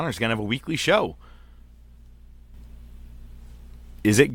is going to have a weekly show. Is it